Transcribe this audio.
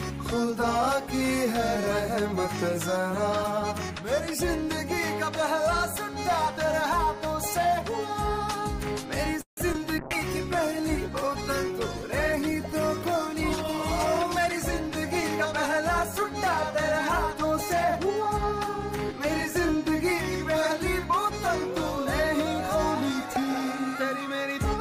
खुदा की है रहमत जरा मेरी जिंदगी